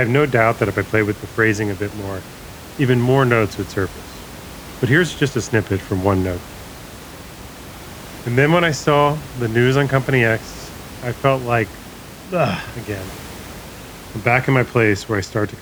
have no doubt that if I played with the phrasing a bit more, even more notes would surface. But here's just a snippet from one note and then when I saw the news on Company X, I felt like, ugh, again, I'm back in my place where I start to